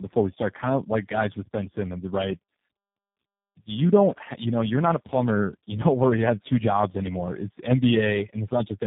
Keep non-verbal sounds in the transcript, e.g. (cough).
before we start kind of like guys with ben simmons right you don't ha- you know you're not a plumber you know (laughs) where you have two jobs anymore it's nba and it's not just